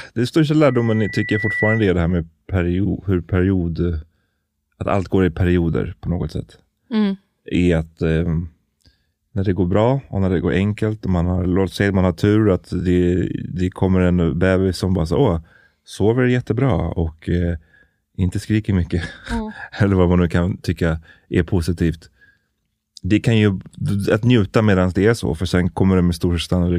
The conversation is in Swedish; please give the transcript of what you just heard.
det största lärdomen tycker jag fortfarande är det här med period, hur period, att allt går i perioder på något sätt. Mm. Är att um, när det går bra och när det går enkelt. Och man har, låt säga man har tur att det, det kommer en bebis som bara så, Åh, sover jättebra och eh, inte skriker mycket. Mm. Eller vad man nu kan tycka är positivt. Det kan ju, att njuta medan det är så, för sen kommer det med stor sannolikhet